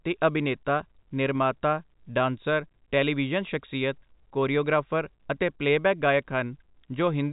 ਅਭਿਨੇਤਾ, ਨਿਰਮਾਤਾ, dancer, television ਸ਼ਖਸੀਅਤ, ਕੋਰੀਓਗ੍ਰਾਫਰ ਅਤੇ ਪਲੇਅਬੈਕ ਗਾਇਕ ਹਨ ਜੋ ਹਿੰਦੀ